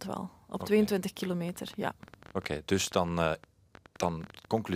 wel. Op 22 kilometer, ja. Oké, dus dan, eh, dan concludeer